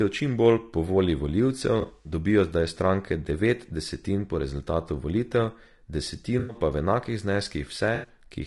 čim bolj po volji volivcev, dobijo zdaj stranke devet desetin po rezultatu volitev, desetino pa v enakih zneskih vse, ki